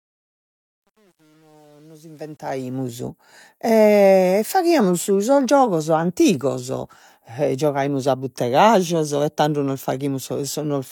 cosas chi nois nos inventaimus e faghiamus su sos giogos antigos e giogaimus a buttegajos e tando nos faghimus sos nos